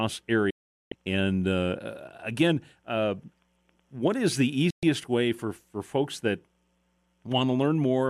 area. And again, what is the easiest way for for folks that want to learn more